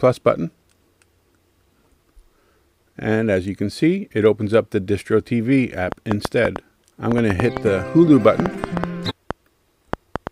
Plus button. And as you can see, it opens up the Distro TV app instead. I'm going to hit the Hulu button.